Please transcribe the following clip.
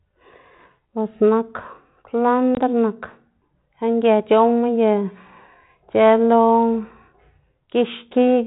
Bos nak kwlandr nak xna nge c̲h̲owma ye ic̲h̲ë lo gix ki